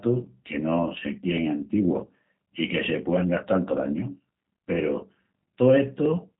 hatus que no se quein antigus i que se puean gastal tol añu. Peru tó estu